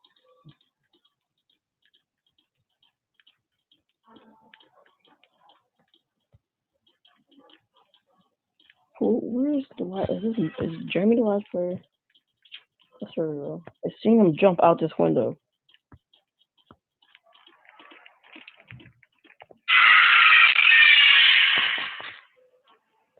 Where's the last? Is this is Jeremy the last player? That's where go. I seen him jump out this window.